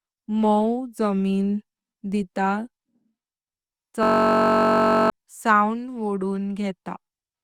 मोंव जमीन दिता साउंड वोडून घेतां